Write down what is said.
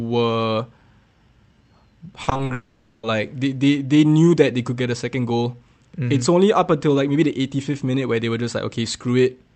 were hungry like they, they they knew that they could get a second goal. Mm. It's only up until like maybe the 85th minute where they were just like, okay, screw it.